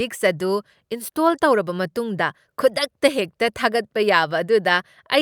disc ꯑꯗꯨ install ꯇꯧꯔꯕ ꯃꯇꯨꯡꯗ ꯈꯨꯗꯛꯇ ꯍꯦꯛꯇ ꯊꯥꯒꯠꯄ ꯌꯥꯕ ꯑꯗꯨꯗ ꯑꯩ